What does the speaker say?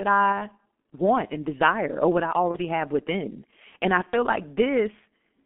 I want and desire or what I already have within. And I feel like this